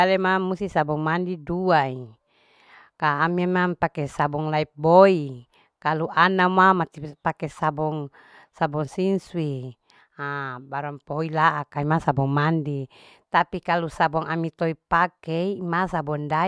ma musti sabun mandi dua'e kaame mam musti pake sabun mandi lefboy kalu ana ma pake sabong sabo sinsui barang poi laha kai ma sabong mandi tapi kalu sabong ami toi pakei ma sabon